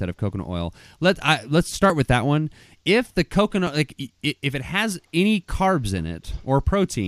of coconut oil? Let I, let's start with that one. If the coconut, like, if it has any carbs in it or protein,